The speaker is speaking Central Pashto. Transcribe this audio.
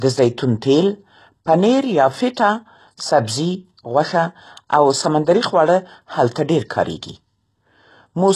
د زیتون تېل، پنیر یا فیټا، سبزي، غوښه او سمندري خواړه هلته ډېر کارېږي.